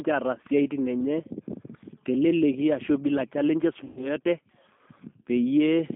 ataas siaitin enye teleleki ashua bila challenges yoyote, peyie